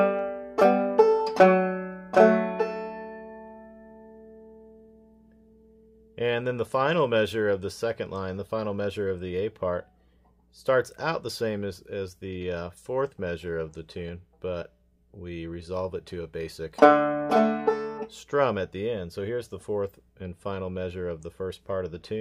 And then the final measure of the second line, the final measure of the A part, starts out the same as, as the uh, fourth measure of the tune, but we resolve it to a basic strum at the end. So here's the fourth and final measure of the first part of the tune.